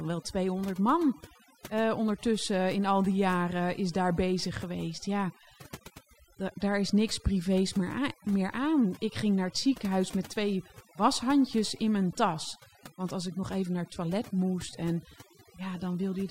wel 200 man eh, ondertussen in al die jaren is daar bezig geweest. Ja, daar is niks privés meer, meer aan. Ik ging naar het ziekenhuis met twee washandjes in mijn tas. Want als ik nog even naar het toilet moest en ja, dan wilde hij